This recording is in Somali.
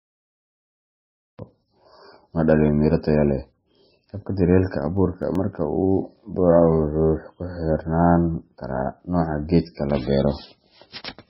una dhaliyo miro tayo leh. Habka daryeelka abuurka marka uu boco wuxuu ku xirnaan karaa nooca geedka la beero,